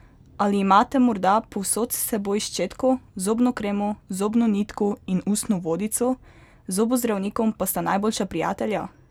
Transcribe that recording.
Ali imate morda povsod s seboj ščetko, zobno kremo, zobno nitko in ustno vodico, z zobozdravnikom pa sta najboljša prijatelja?